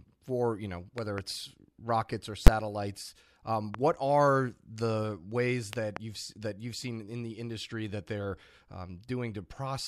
for you know whether it's rockets or satellites. Um, what are the ways that you've that you've seen in the industry that they're um, doing to process